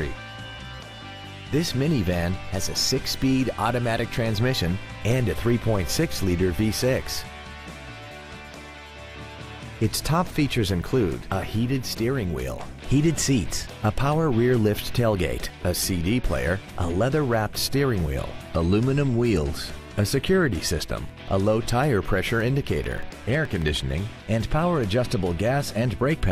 This minivan has a six-speed automatic transmission and a 3.6-liter V6. Its top features include a heated steering wheel, heated seats, a power rear lift tailgate, a CD player, a leather-wrapped steering wheel, aluminum wheels, a security system, a low tire pressure indicator, air conditioning, and power adjustable gas and brake